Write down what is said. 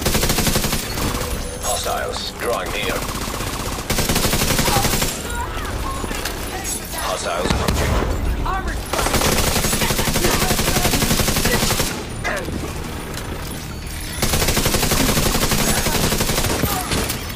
Hostiles drawing near. Hostiles approaching. Armored